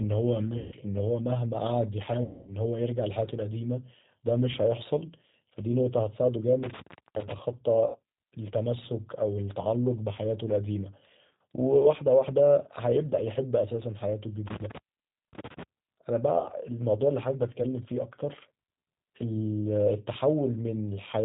إن هو مش إن هو مهما قعد يحاول إن هو يرجع لحياته القديمة ده مش هيحصل فدي نقطة هتساعده جامد يتخطى التمسك أو التعلق بحياته القديمة وواحدة واحدة هيبدأ يحب أساسا حياته الجديدة أنا بقى الموضوع اللي حابب أتكلم فيه أكتر ال- التحول من الحياة